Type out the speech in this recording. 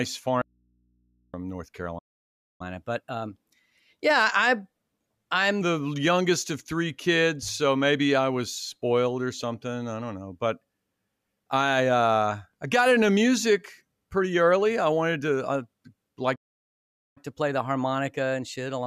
farm from North Carolina. But um, yeah, I I'm the youngest of three kids, so maybe I was spoiled or something. I don't know, but I uh, I got into music pretty early. I wanted to I like to play the harmonica and shit along